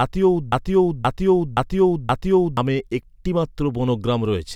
জাতীয় উদ্যানটির নামে একটিমাত্র বনগ্রাম রয়েছে।